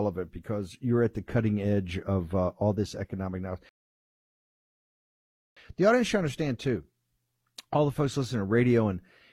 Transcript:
of it, because you're at the cutting edge of all this economic knowledge. The audience should understand, too all the folks listening to radio in